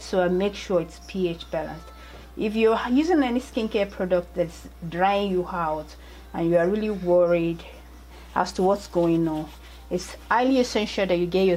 so I make sure it's pH balanced if you're using any skincare product that's drying you out and you are really worried as to what's going on it's highly essential that you get